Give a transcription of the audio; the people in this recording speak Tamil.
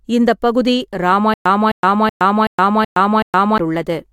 இந்த பகுதி ராமாயணம் குறிப்பிடப்பட்டுள்ளது.